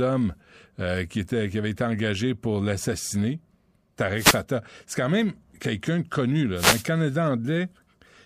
hommes euh, qui, étaient, qui avaient été engagés pour l'assassiner. Tarek Fatah. C'est quand même quelqu'un de connu. Là. Dans le Canada anglais,